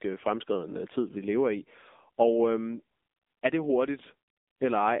øh, fremskreden øh, tid, vi lever i. Og øhm, er det hurtigt eller ej?